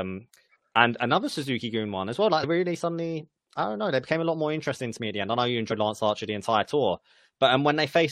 Um, and another Suzuki Goon one as well. Like really suddenly, I don't know, they became a lot more interesting to me at the end. I know you enjoyed Lance Archer the entire tour, but and um, when they faced